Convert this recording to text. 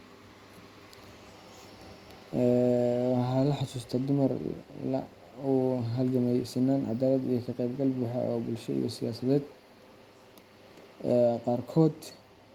Waxaa la xasuustaa dumar u halgamay sinnaan, cadaalad, iyo ka qeybgal buuxa oo bulsho iyo siyaasadeed. Qaarkood